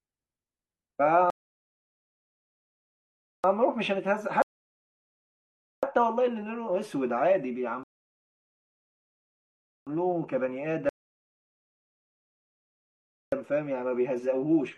فعمروف مش هنتهزق حتى والله اللي لونه اسود عادي بيعاملوه كبني ادم فاهم يعني ما بيهزقوهوش